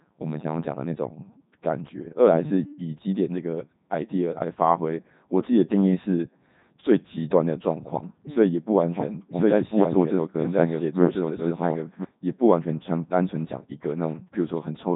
我们想要讲的那种感觉。二来是以几点这个 idea 来发挥，我自己的定义是。最极端的状况，所以也不完全。我们在写作这首歌三个 verse 的时候，也不完全全单纯讲一个那种，比如说很抽